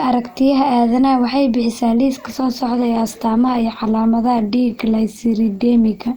Aaragtiyaha Aadanaha waxay bixisaa liiska soo socda ee astamaha iyo calaamadaha D glyceridemiga.